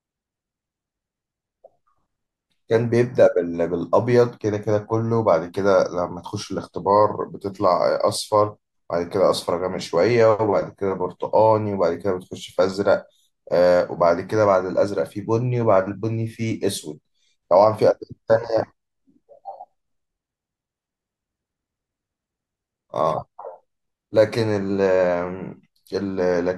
كان بيبدأ بال- بالأبيض كده كده كله بعد كده لما تخش الاختبار بتطلع أصفر بعد كده أصفر غامق شوية وبعد كده برتقاني وبعد كده بتخش في أزرق آه، وبعد كده بعد الأزرق في بني وبعد البني في أسود طبعا في ألوان تانية لكن ال ال لكن